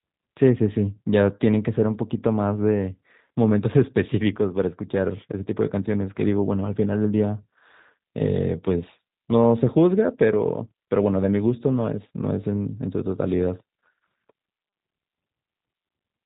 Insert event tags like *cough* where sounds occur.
Sí, sí, sí. Ya tienen que ser un poquito más de momentos *laughs* específicos para escuchar ese tipo de canciones que digo, bueno, al final del día, eh, pues no se juzga, pero, pero bueno, de mi gusto no es, no es en en su totalidad.